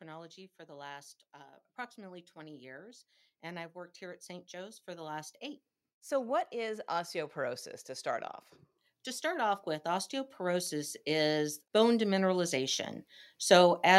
endocrinology for the last uh, approximately 20 years, and I've worked here at St. Joe's for the last eight. So, what is osteoporosis to start off? To start off with, osteoporosis is bone demineralization. So,